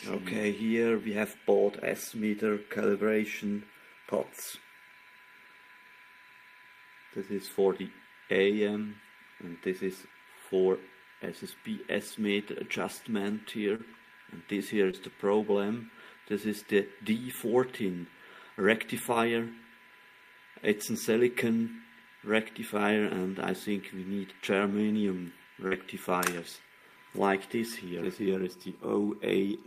okay here we have both S meter calibration pots this is for the AM and this is for SSB S meter adjustment here and this here is the problem this is the D14 rectifier it's a silicon rectifier and I think we need germanium rectifiers like this here. This here is the OA95